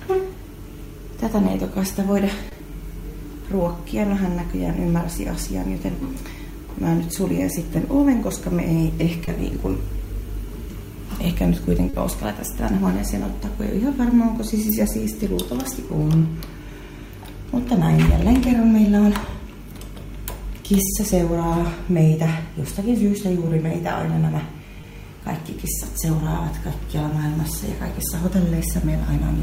tätä neitokasta voida ruokkia. No hän näköjään ymmärsi asian, joten mä nyt suljen sitten oven, koska me ei ehkä niin kuin ehkä nyt kuitenkaan uskalleta sitä aina huoneeseen ottaa, kun ei ole ihan varma, onko sisis ja siisti, luultavasti on. Mutta näin jälleen kerran meillä on kissa seuraa meitä, jostakin syystä juuri meitä aina nämä kaikki kissat seuraavat kaikkialla maailmassa ja kaikissa hotelleissa meillä aina on